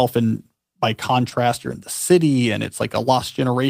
in by contrast you're in the city and it's like a lost generation